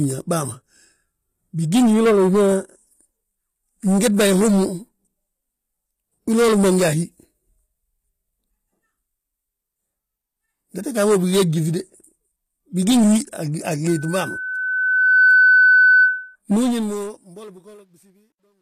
yaa bàa ma. Bigi ngi wiloolo wi ma ngéd bà, hommu, wiloolu mange a hí, ngette gaafo bigi ge gyíŧi de. Bigi ngi wi a gliitim bàa ma, ndu uñín mo mbolo bigolo bisibi dooŋli